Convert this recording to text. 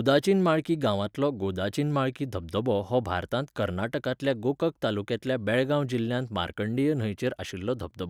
गोदाचिनमाळकी गांवांतलो गोदाचिनमाळकी धबधबो हो भारतांत कर्नाटकांतल्या गोकक तालुकांतल्या बेळगांव जिल्ह्यांत मार्कंडेय न्हंयचेर आशिल्लो धबधबो.